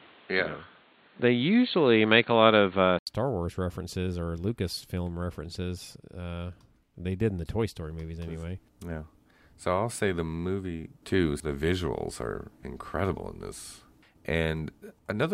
Yeah. You know? They usually make a lot of uh, Star Wars references or Lucasfilm references. Uh, they did in the Toy Story movies anyway. Yeah. So I'll say the movie too. The visuals are incredible in this and another